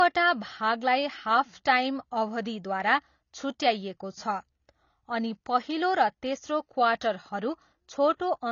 भागलाई हाफटाइम अवधिद्वारा छुट्याइएको छ अनि पहिलो र तेस्रो क्वार्टरहरू छोटो